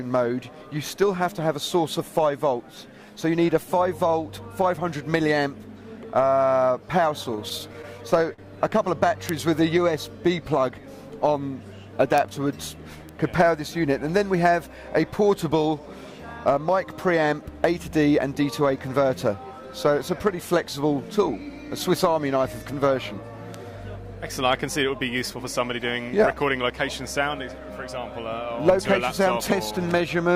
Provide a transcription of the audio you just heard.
mode, you still have to have a source of 5 volts. So you need a 5 volt, 500 milliamp uh, power source. So a couple of batteries with a USB plug on adapter would, could power this unit. And then we have a portable uh, mic preamp, A to D and D to A converter. So it's a pretty flexible tool a Swiss Army knife of conversion. Excellent. I can see it would be useful for somebody doing yeah. recording location sound, for example. Uh, location sound test and measurement,